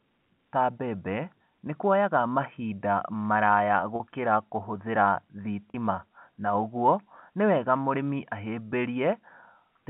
ta mbembe, nĩ kuoyaga mahinda maraya gũkĩra kũhũthĩra thitima. Na ũguo, nĩ wega mũrĩmi ahĩmbĩrie